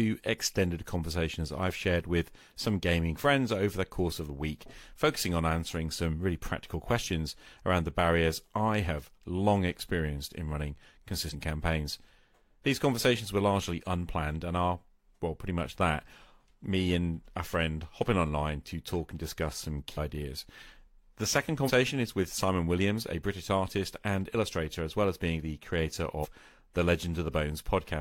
two extended conversations I've shared with some gaming friends over the course of a week, focusing on answering some really practical questions around the barriers I have long experienced in running consistent campaigns. These conversations were largely unplanned and are, well, pretty much that me and a friend hopping online to talk and discuss some key ideas. The second conversation is with Simon Williams, a British artist and illustrator, as well as being the creator of the Legend of the Bones podcast,